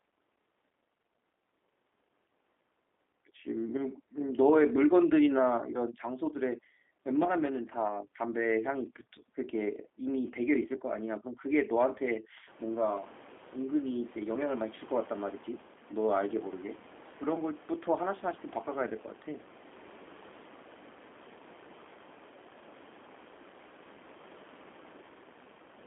지금 너의 물건들이나 이런 장소들에 웬만하면은 다 담배 향이 붙어 그게 이미 배겨 있을 거 아니야. 그럼 그게 너한테 뭔가 은근히 이제 영향을 많이 줄 것 같단 말이지. 너 알게 모르게. 그래서 그런 걸부터 하나씩 하나씩 좀 바꿔가야 될 것 같아.